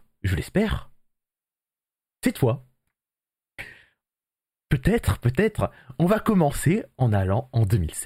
je l'espère, c'est toi. Peut-être, peut-être, on va commencer en allant en 2016